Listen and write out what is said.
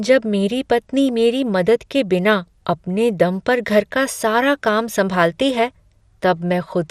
जब मेरी पत्नी मेरी मदद के बिना अपने दम पर घर का सारा काम संभालती है तब मैं खुद